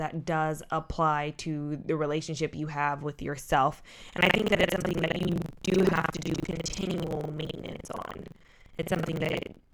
that does apply to the relationship you have with yourself. And I think that it's something that you do have to do continual maintenance on. It's something that,